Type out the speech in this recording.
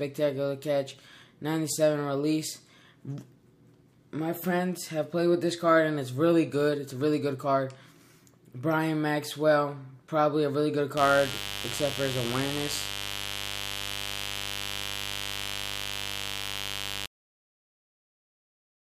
spectacular catch, 97 release. My friends have played with this card and it's really good. It's a really good card. Brian Maxwell, probably a really good card except for his awareness.